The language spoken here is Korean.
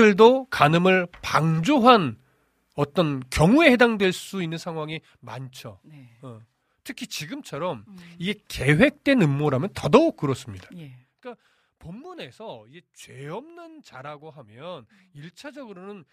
간음을 방조한 어떤 경우에 해당될 수 있는 상황이 많죠. 네. 어. 특히 지금처럼 음. 이게 계획된 음모라면 더더욱 그렇습니다. 예. 그러니까 본문에서 이죄 없는 자라고 하면 음. 일차적으로는